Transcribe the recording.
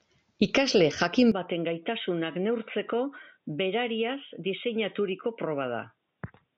Ikasle jakin baten gaitasunak neurtzeko berariaz diseinaturiko proba da.